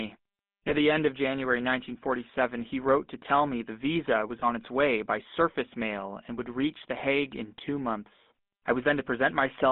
me. Near the end of January 1947, he wrote to tell me the visa was on its way by surface mail and would reach The Hague in two months. I was then to present myself